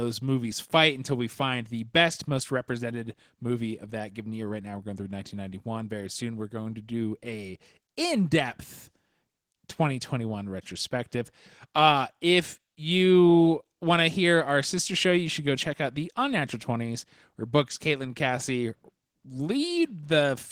those movies fight until we find the best, most represented movie of that given year. Right now, we're going through 1991. Very soon, we're going to do a in-depth 2021 retrospective. Uh, if you want to hear our sister show, you should go check out the Unnatural Twenties, where Books, Caitlin, Cassie lead the